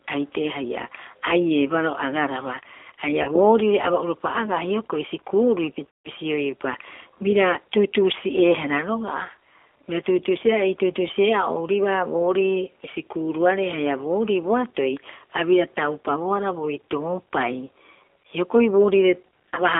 aitee haia aiiebaroo agaraba, haia boorire aba'uropa agaa hioko'i sikuurui pita bisioiupa, bira tuutuusi'eehaara roga'a. Bira tuutuusi'eea ei tuutuus'e'oo a ouribaa boorii sikuuruarei haia boorii boatoi a bira taupabohara boitoopai. Hioko'i boorire aba-